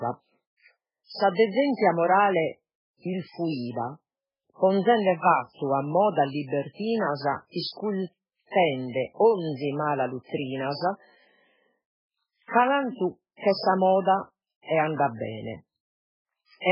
Sa decenzia morale isfuida, ponzende fattu a modas libertinas 'onzi mala ca tantu ch'est sa moda e andat bene. E